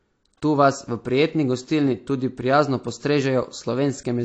Tu vas v prijetni gostilni tudi prijazno postrežejo v slovenskem